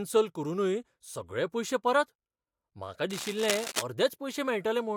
Cancel करूनय सगळे पयशे परत? म्हाका दिशिल्लें अर्देच पयशे मेळटले म्हूण.